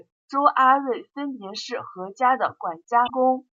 周阿瑞分别是何家的管家工。